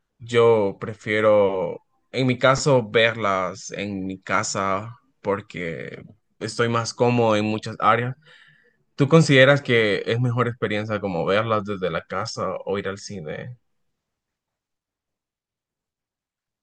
yo prefiero, en mi caso, verlas en mi casa porque estoy más cómodo en muchas áreas ¿Tú consideras que es mejor experiencia como verlas desde la casa o ir al cine?